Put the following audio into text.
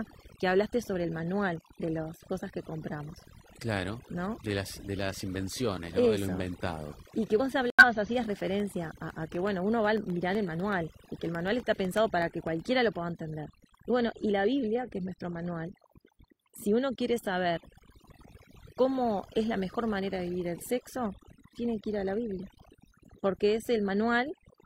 que hablaste sobre el manual de las cosas que compramos. Claro. ¿No? De las, de las invenciones, de lo inventado. Y que vos hablabas, hacías referencia a, a, que, bueno, uno va a mirar el manual y que el manual está pensado para que cualquiera lo pueda entender. Y bueno, y la Biblia, que es nuestro manual, si uno quiere saber cómo es la mejor manera de vivir el sexo, tiene que ir a la Biblia. Porque es el manual